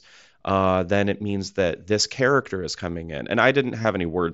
uh, then it means that this character is coming in. And I didn't have any words